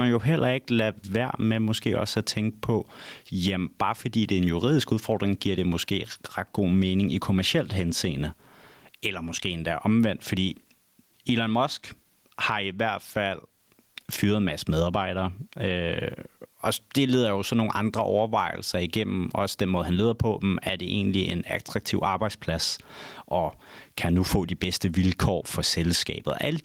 man jo heller ikke lade være med måske også at tænke på, jamen bare fordi det er en juridisk udfordring, giver det måske ret god mening i kommercielt henseende. Eller måske endda omvendt, fordi Elon Musk har i hvert fald fyret en masse medarbejdere, øh, og det leder jo så nogle andre overvejelser igennem, også den måde, han leder på dem. Er det egentlig en attraktiv arbejdsplads? Og kan nu få de bedste vilkår for selskabet. Alle